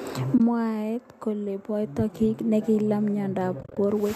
Mwaat kele boto ki nekila mnyondo ab borwek.